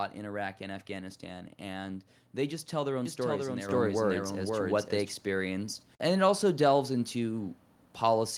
in Iraq and Afghanistan, and they just tell their own stories in their own words as to what they experienced. And it also delves into policy,